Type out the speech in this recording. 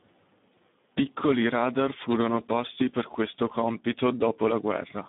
Piccoli radar furono posti per questo compito dopo la guerra.